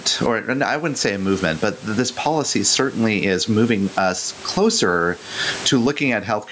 or i wouldn't say a movement but this policy certainly is moving us closer to looking at healthcare